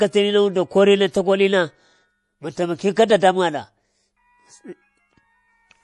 mun nda korina takoɗina, itamaka dadambuŋwaɗa,